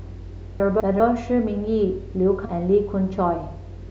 Venerable Shi Ming Yi Liu and Lee Khoon Choy